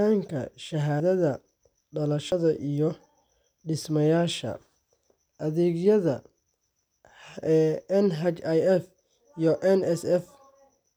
shahaadada dhalashada iyo dhimashada, adeegyada NHIF iyo